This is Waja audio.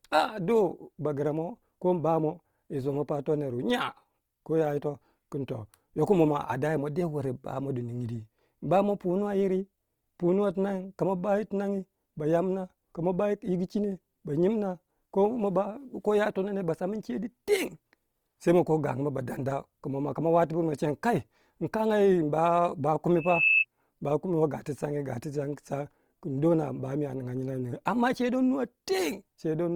Doh bagu ra mooh ko imba moh woh pa toh neru nya. Koyayitoh kin toh yoko momua a daya ma de wurei imba moh di ningi dwi. Umba mohpu nuwa yiri punuwa tina. kama ba yi tinagi ba yamna ka ma bai yigu chine ba nyim na kamo ba ko ya tonoh neh ba samna che du teng se ma koh gangu mo ba don dau mo mua kamo woh amna che kai inkanga yi umba kumi pha mba kumi who ga tu sange kun doh nah umbami ninga nye ama che di inuwa teng